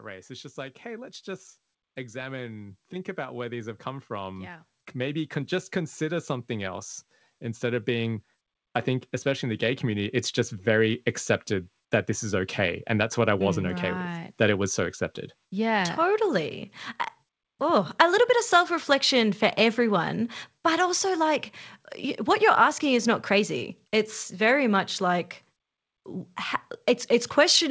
race. It's just like, hey, let's just examine, think about where these have come from. Yeah. Maybe con- just consider something else instead of being I think especially in the gay community, it's just very accepted that this is okay and that's what I wasn't right. okay with that it was so accepted. Yeah. Totally. Oh, a little bit of self reflection for everyone, but also like what you're asking is not crazy. It's very much like it's it's questioning